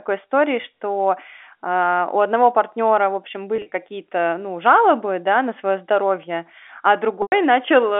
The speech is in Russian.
такой историей, что а, у одного партнера, в общем, были какие-то, ну, жалобы, да, на свое здоровье, а другой начал, э,